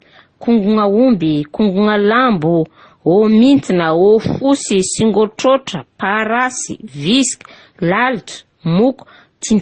kongogna aomby, kongogna lambo, hao mintina, hao fosy, singôtrotra, parasy, visika, lalitry, moko,